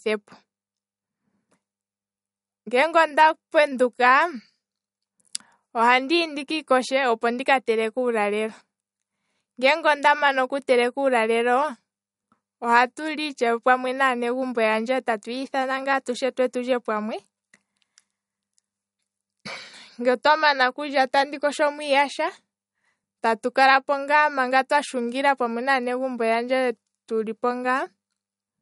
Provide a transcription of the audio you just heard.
kothepo, ngeenge onda penduka, ohandi hindi kiikoshe opo ndika teleke uulalelo, ohatu li itshewe pamwe naanegumbo yandje, tatu yiithana atushe twe tulye pamwe, nge twamana okulya tandi koshomo iiyasha, tatu kalapo ngaa manga twa shungila tuli naanegumbo yandje tu lipo ngaa,